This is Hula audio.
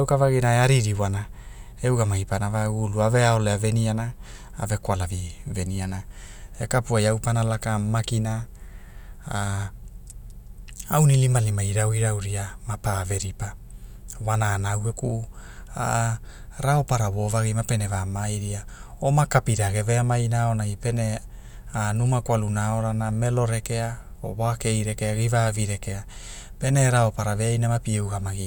auka vaginae a ririwana, e ugamagi pana va gugulua a veaolea veniana, a vekwalavi, veniana e kapu ai au pana laka makina, anilimalima irauirauria mapave ripa, wanana au geku, rapara wovagi mapene va maairia oma kapirai ge veamaina aonai pene, numa kwalana aonana melo rekea, o wa kei nekea giva avi rekea, pene e raoparaveaina ma pie ugamagia.